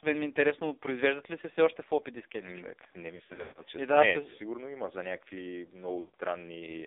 мен ми е интересно, произвеждат ли се все още флопи дискети, човек? Не ми се вярва, че. Да, не, аз... сигурно има за някакви много странни